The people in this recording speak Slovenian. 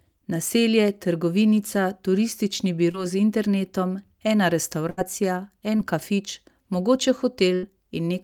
Naselje, trgovinica, turistični biro z internetom, ena restavracija, en kafič, mogoče hotel in